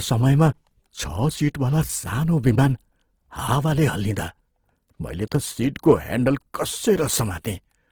समयमा छ सिटवाला सानो विमान हावाले हल्लिँदा मैले त सिटको ह्यान्डल कस्सेर समातेँ